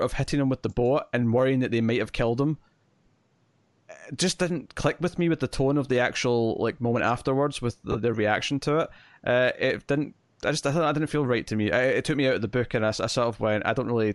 of hitting him with the boat and worrying that they might have killed him eh, just didn't click with me with the tone of the actual like moment afterwards with the, reaction to it. Uh, it didn't I just I didn't feel right to me. I, it took me out of the book, and I, I, sort of went. I don't really